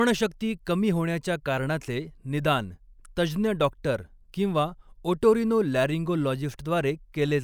श्रवणशक्ती कमी होण्याच्या कारणाचे निदान तज्ज्ञ डॉक्टर किंवा ओटोरिनोलॅरिन्गोलॉजिस्टद्वारे केले